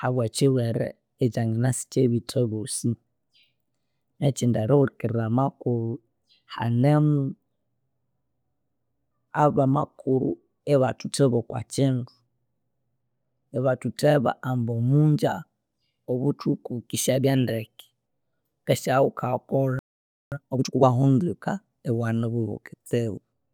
habwekyilwere ekyanginasa ikyabitha abosi. Nekyindi erihulikirira amakuru abamakuru ibathutheba okwakyindu, ibathutheba ambu omungya obuthuku bukisyabya ndeke, wukisya wukakolha obuthuku ibwahunduka ibyanububuka kutsibu